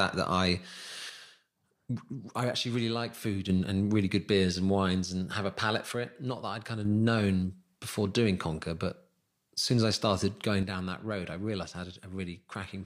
fact that I. I actually really like food and, and really good beers and wines and have a palate for it. Not that I'd kind of known before doing Conker, but as soon as I started going down that road, I realized I had a really cracking